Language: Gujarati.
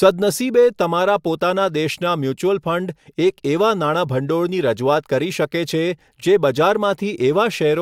સદનસીબે, તમારા પોતાના દેશનાં મ્યુચ્યુઅલ ફંડ એક એવા નાણાભંડોળની રજૂઆત કરી શકે છે જે બજારમાંથી એવા શેરોનો